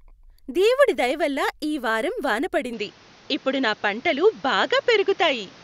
దేవుడి దయవల్ల ఈ వారం వాన పడింది. ఇప్పుడు నా పంటలు బాగా పెరుగుతాయి.